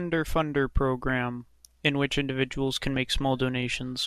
Thunder Funder program, in which individuals can make small donations.